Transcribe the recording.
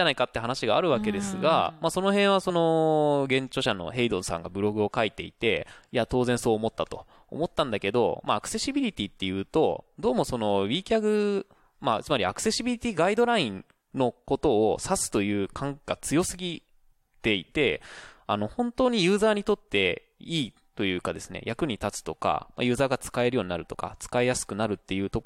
ゃないかって話があるわけですが、まあその辺はその、現著者のヘイドンさんがブログを書いていて、いや当然そう思ったと思ったんだけど、まあアクセシビリティっていうと、どうもその WeCAG、まあつまりアクセシビリティガイドラインのことを指すという感が強すぎていて、あの本当にユーザーにとっていいというかですね、役に立つとか、ユーザーが使えるようになるとか、使いやすくなるっていうと